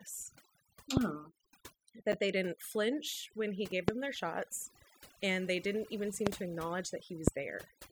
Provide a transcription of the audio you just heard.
That they didn't flinch when he gave them their shots, and they didn't even seem to acknowledge that he was there.